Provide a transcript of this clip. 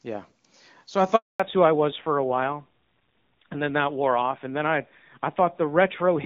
yeah. So I thought that's who I was for a while. And then that wore off and then I I thought the retro